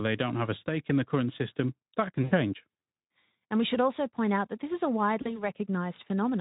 they don't have a stake in the current system, that can change. And we should also point out that this is a widely recognised phenomenon.